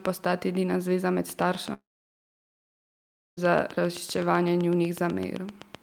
postati edina zveza med staršema, za razčiščevanje njunih zamer!